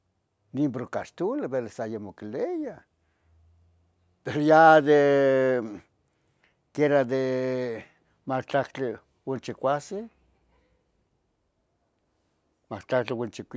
ni puro caxtuli belis ayamo quiliah, pero ya de, quiera de mahtlactli uan chicuasen, mahtlahtli uan